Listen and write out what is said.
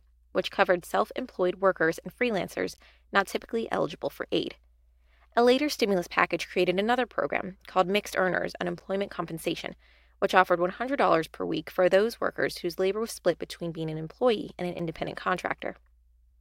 which covered self employed workers and freelancers not typically eligible for aid. A later stimulus package created another program called Mixed Earners Unemployment Compensation, which offered $100 per week for those workers whose labor was split between being an employee and an independent contractor.